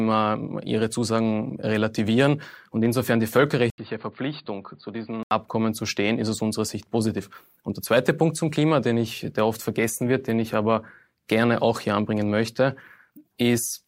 Teilnehmer ihre Zusagen relativieren. Und insofern die völkerrechtliche Verpflichtung, zu diesen Abkommen zu stehen, ist aus unserer Sicht positiv. Und der zweite Punkt zum Klima, den ich, der oft vergessen wird, den ich aber gerne auch hier anbringen möchte, ist,